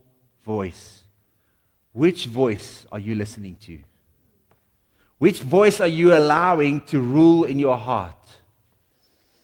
voice. Which voice are you listening to? Which voice are you allowing to rule in your heart?